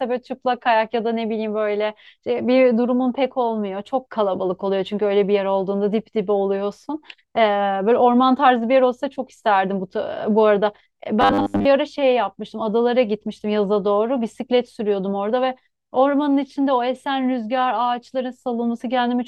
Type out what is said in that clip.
böyle çıplak kayak ya da ne bileyim böyle e, bir durumun pek olmuyor. Çok kalabalık oluyor çünkü öyle bir yer olduğunda dip dibe oluyorsun. Ee, Böyle orman tarzı bir yer olsa çok isterdim bu, ta- bu arada. E, Ben aslında bir ara şey yapmıştım. Adalara gitmiştim yaza doğru. Bisiklet sürüyordum orada ve ormanın içinde o esen rüzgar, ağaçların salınması kendimi